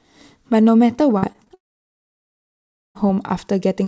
but no matter what home after getting